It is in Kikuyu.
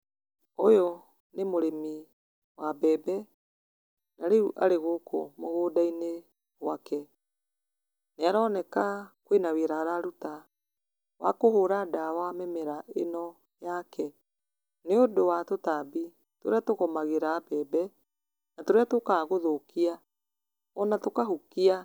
Ũyũ nĩ mũrĩmi wa mbembe na rĩu arĩ gũkũ mũgũnda-inĩ gwake. Nĩ aroneka kwĩ na wĩra araruta wa kũhũra ndawa mĩmera ĩno yake, nĩ ũndũ wa tũtambĩ turĩa tũgũmagĩra mbembe na tũrĩa tũkaga gũthũkia ona tũkahukia.